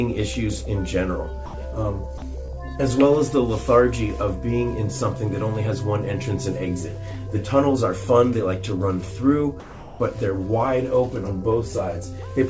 issues in general, um, as well as the lethargy of being in something that only has one entrance and exit. The tunnels are fun, they like to run through, but they're wide open on both sides. They